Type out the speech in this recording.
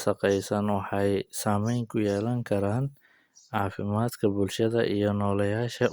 wasakhaysan waxay saameyn ku yeelan karaan caafimaadka bulshada iyo nooleyaasha